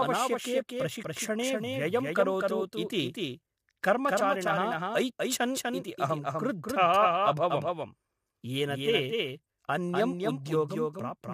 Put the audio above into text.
अनावश्यके प्रशिक्षणे व्ययं करोतु इति कर्मचारिणः ऐच्छन् इति अहं क्रुद्धः अभवं, येन ते अन्यम् उद्योगं